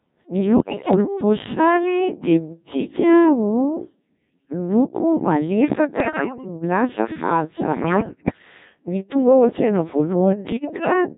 Ny loko volomboasary de midika ho loko malefaka, milaza fahatsarana. Ny tonga ao an-tsaina voalohany indrindra